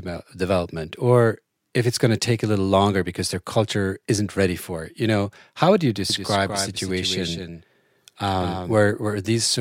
de- development or if it's going to take a little longer because their culture isn't ready for it? You know, how would you describe a situation um, where, where these sort